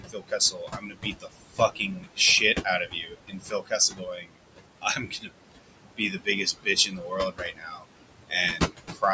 Phil Kessel, I'm going to beat the fucking shit out of you. And Phil Kessel going, I'm going to be the biggest bitch in the world right now and